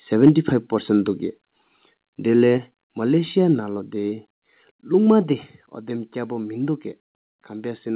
མང་སྙིང་བསྐོས། སྦམིག་ཐངམ་བྭོ་ནང་ཏུ་པ་། འགྲོ་བ་ཚལ། དགའ་ཟ། དེ་ལེ་མ་ལེ་ཤི་ཡ་ནང་གསོ་གསར་རིགས་ཀབ་རཀན ཆོས་འདྲི་ཡ་མར་འཆེན་མིན་